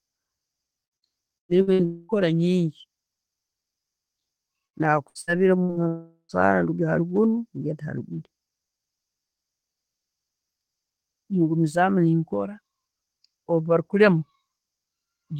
emiriimu gywndikukora nyingi, nakusabaire munyongezze omusaala ogwaiguru. Ningumizamu ninkora, obikulema,